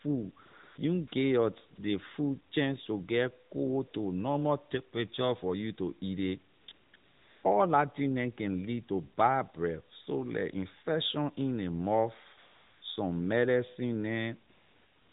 food you na give your ley food chance to get cold to normal temperature for you to eat ley all lah tin neh can lead to bad breath so let infection in ley mouth some medicine neh